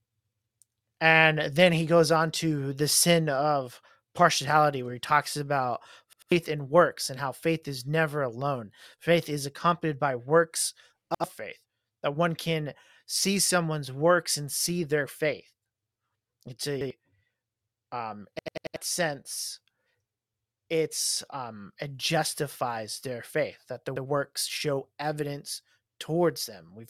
And then he goes on to the sin of partiality, where he talks about faith and works and how faith is never alone. Faith is accompanied by works of faith, that one can see someone's works and see their faith. It's a, um, in that sense, it's um, it justifies their faith that the works show evidence towards them. We've